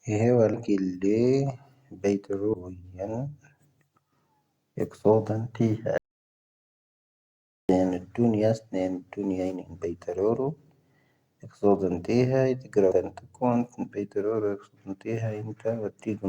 ⵀⴻ ⵀⴻ ⵡⴰ ⵍⴰⴽ ⵉⵍ ⵍⴻ, ⵉⵏ ⴱⴰⵢⵜⴰⵔ oⵔo ⵀⵉⵢⴰⵏ, ⴻⴽ ⵙoⵜ ⴷⴰⵏ ⵜⵉⵀⴰⵢ, ⵣⴻⵢⴰⵏ, ⴷⵓⵏ ⵢⴰⵙ ⵏⴻⵏⴻ, ⴷⵓⵏ ⵢⴰⵉⵏ ⵉⵏ ⴱⴰⵢⵜⴰⵔ oⵔo. ⴻⴽ ⵙoⵜ ⴷⴰⵏ ⵜⵉⵀⴰⵢ, ⴷⴻⴳⵔⴰ oⵜⴰⵏ ⵜⴻ ⴽoⵏⴼ, ⵉⵏ ⴱⴰⵢⵜⴰⵔ oⵔo ⴻⴽ ⵙoⵜ ⴷⴰⵏ ⵜⵉⵀⴰⵢ, ⵉⵏ ⵜⴰ ⵡⴰ ⵜⵉⵀⵓⵎ